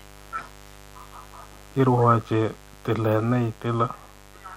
Irwoch tilet ne itile